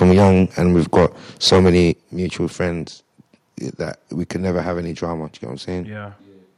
from young and we've got so many mutual friends that we can never have any drama. Do you get what I'm saying? Yeah.